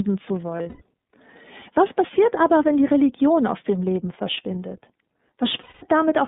zu wollen. Was passiert aber, wenn die Religion aus dem Leben verschwindet? Verschwindet damit auch